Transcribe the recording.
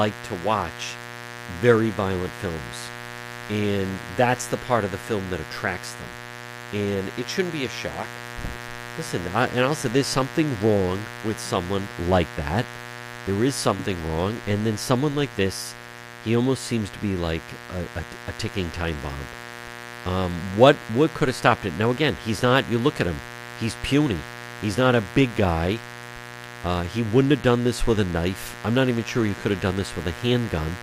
like to watch very violent films and that's the part of the film that attracts them. And it shouldn't be a shock. Listen, I, and I'll say there's something wrong with someone like that. There is something wrong. And then someone like this, he almost seems to be like a, a, a ticking time bomb. Um, what what could have stopped it? Now again, he's not. You look at him; he's puny. He's not a big guy. Uh, he wouldn't have done this with a knife. I'm not even sure you could have done this with a handgun.